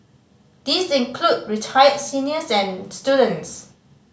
these include retired seniors and students